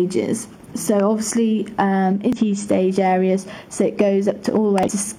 ages. So obviously um, in key stage areas, so it goes up to all the way to